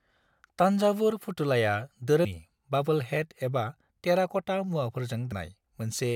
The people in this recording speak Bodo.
तान्जावुर फुथुलाया दोरोङारि ब'ब्लहेड एबा टेराक'टा मुवाफोरजों दाजानाय मोनसे